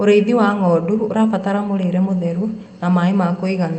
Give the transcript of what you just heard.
ũrĩithi wa ng'ondu ũrabatara mũrĩre mũtheru na maĩ ma kũigana